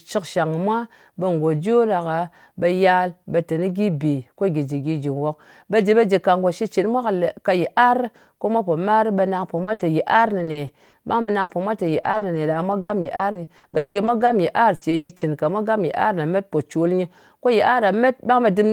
shɨkshang kɨ mwa. Ɓe ngojo ɗaka ɓe yal, ɓe teni gyi be ko gƴi jɨ gyɨ jɨ nwok. Ɓe jɨ ɓe jɨ kà ngò shitcɨn mwa ka yɨarɨ, ko mwa po mwarɨ ɓe nang po mwa tè ye yiar nɨne? Ɓang ɓe nang po mwa te yiar nɨne. Ɓang ɓe nang po mwa tè yiar nɨne ɗa, ɓe mwa gam yiar nyɨ, ɓe te mwa gam yiar ce nyɨ cɨn ka. Mwa gam yɨar lemet pòcòl nyɨ. Ko yiar ɗa met ɓang ɓe dɨm